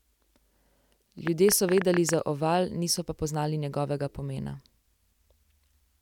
Ljudje so vedeli za oval, niso pa poznali njegovega pomena.